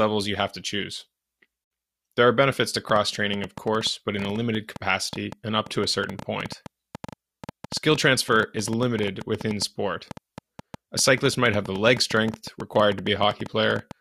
levels, you have to choose. There are benefits to cross training, of course, but in a limited capacity and up to a certain point. Skill transfer is limited within sport. A cyclist might have the leg strength required to be a hockey player,